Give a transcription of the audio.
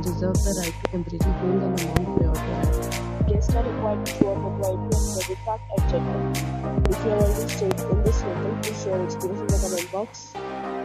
reserves the right to temporarily hold an amount prior to arrival. Guests are required to show a proprietary credit card at check-in. If you have already stayed in this hotel, please share your experience in the comment box.